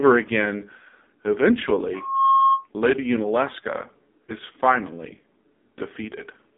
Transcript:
over again, eventually, Lady Yunalesca is finally defeated.